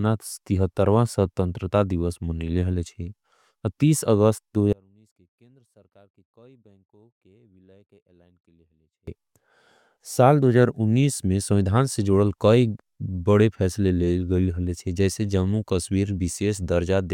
सत्तंतरता दिवस में नेले हले जे तीस अगस्त जे साल में समयधान से जोड़ल कोई बड़े फैसले लेल गईल हले जैसे जम्मू कस्विर विशेस दर्जात